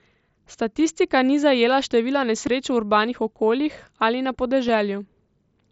Statistika ni zajela števila nesreč v urbanih okoljih ali na podeželju.